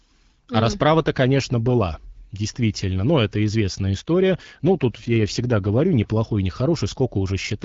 А mm. расправа-то, конечно, была. Действительно, но это известная история. Ну, тут я всегда говорю, неплохой, не хороший, сколько уже считали,